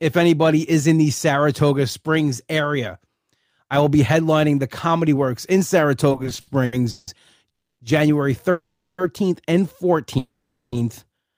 if anybody is in the Saratoga Springs area, I will be headlining the Comedy Works in Saratoga Springs January 13th and 14th.